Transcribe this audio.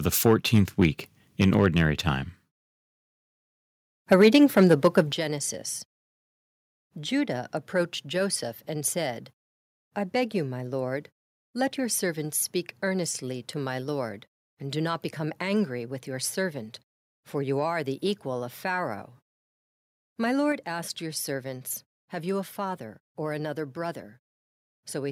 the 14th week in Ordinary Time. A reading from the book of Genesis. Judah approached Joseph and said, I beg you, my lord, let your servant speak earnestly to my lord, and do not become angry with your servant, for you are the equal of Pharaoh. My lord asked your servants, Have you a father or another brother? So he